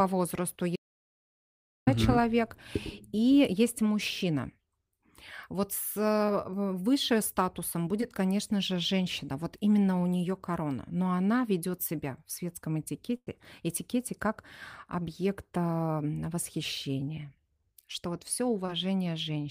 возрасту, если да, угу. человек, и есть мужчина. Вот с э, высшим статусом будет, конечно же, женщина. Вот именно у нее корона. Но она ведет себя в светском этикете, этикете как объект восхищения что вот все уважение